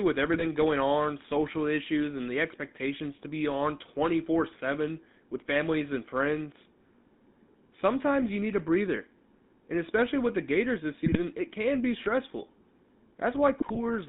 with everything going on, social issues, and the expectations to be on 24 7 with families and friends. Sometimes you need a breather, and especially with the Gators this season, it can be stressful. That's why Coors